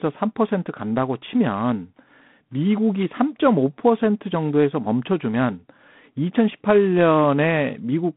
3% 간다고 치면 미국이 3.5% 정도에서 멈춰주면 2018년에 미국과